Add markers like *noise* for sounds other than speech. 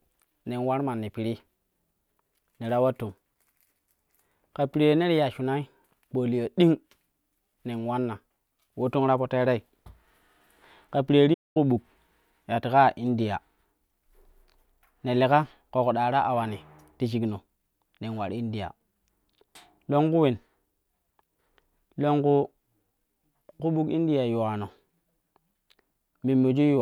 ne ular manni piri ne ta ular tong, *noise* ka pire ne ti ya shunai kpaliya ding ne ulannan ulo tong ta po teerei ka piree ti ku buk ya teka ya india ne leka ƙoƙo ɗa ta aulani ti shikno nen ular india longku ulen longku ku buk india *noise* yuwano memme ju